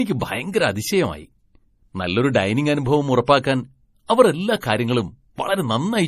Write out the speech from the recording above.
എനിക്ക് ഭയങ്കര അതിശയമായി, നല്ലൊരു ഡൈനിംഗ് അനുഭവം ഉറപ്പാക്കാൻ അവർ എല്ലാ കാര്യങ്ങളും വളരെ നന്നായി